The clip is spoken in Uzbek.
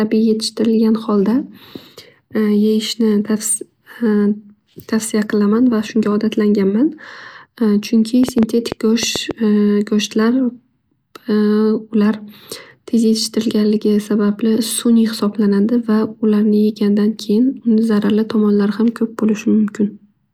tabiiy yetishtirilgan holda yeyishni tavsi tavsiya qilaman va shunga odatlanganman. Chunki sintetik go'sht go'shtlar ular tez yetishtirilganligi sababli suniy hisoblanadi va ularni yegandan keyin zararli tomonlari ham ko'p bo'lishi mumkin.